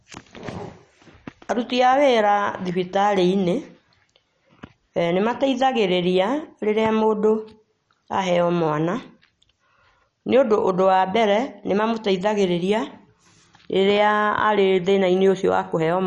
Arũtĩ a wĩra thibitarĩ inĩ , e nĩmateithagĩrĩria rĩrĩa mũndũ a heo mwana nĩ ũndũ ũndũ wambere nĩmamũtethagĩrĩria rĩrĩa arĩ thĩna inĩ ũcio wa kũheo